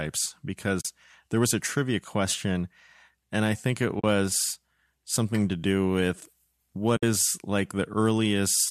because there was a trivia question and I think it was something to do with what is like the earliest